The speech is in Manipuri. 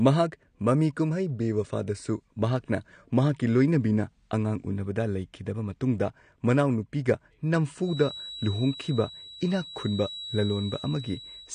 ꯃꯍꯥꯛ ꯃꯃꯤ ꯀꯨꯝꯍꯩ ꯕꯦꯋꯐꯥꯗꯁꯨ, ꯃꯍꯥꯛꯅ ꯃꯍꯥꯛꯀꯤ ꯂꯣꯏꯅꯕꯤꯅ ꯑꯉꯥꯡ ꯎꯅꯕꯗ ꯂꯩꯈꯤꯗꯕ ꯃꯇꯨꯡꯗ ꯃꯅꯥꯎꯅꯨꯄꯤꯒ ꯅꯝꯐꯨꯗ ꯂꯨꯍꯣꯡꯈꯤꯕ ꯏꯅꯥꯛ ꯈꯨꯟꯕ ꯂꯂꯣꯟꯕ ꯑꯃꯒꯤ